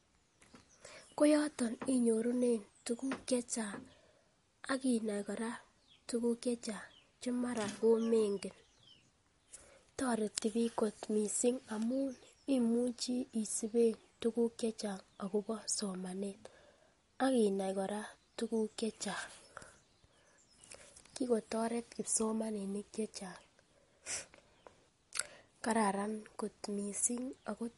Ko yoto inyorunen tuguk che chang ak inai kora tuguk che chang che mara komengen. Toreti biik kot mising amun imuchi isiben tuguk che chang agobo somanet ak inai kora tuguk che chang. Kigotoret kipsomaninik che chang. Kararan kot mising ago